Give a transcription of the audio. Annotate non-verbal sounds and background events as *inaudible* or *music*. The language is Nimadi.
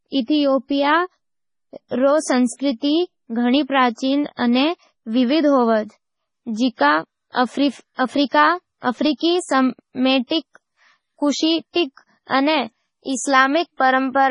इथियोपिया रो संस्कृति घणी प्राचीन अने विविध होवे, जिको अफ्रीकी, सेमेटिक, कुशिटिक *hesitation* अने इस्लामी परंपरावां